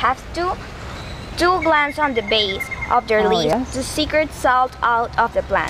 has two, two glands on the base of their oh, leaves yes. to secrete salt out of the plant.